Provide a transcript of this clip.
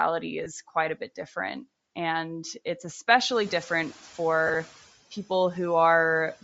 reality is quite a bit different. And it's especially different for people who are